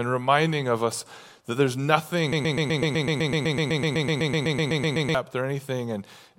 and reminding of us that there's nothing depth or anything. And,